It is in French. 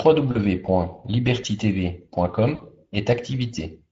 www.libertytv.com est activité..